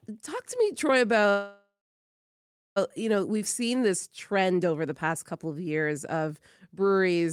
talk to me, Troy, about you know we've seen this trend over the past couple of years of breweries